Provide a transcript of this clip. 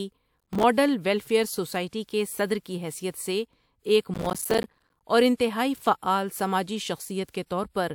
model welfare society کے صدر کی حثیت سے ایک موثر اور انتہائی فعال سماجی شخصیت کے طور پر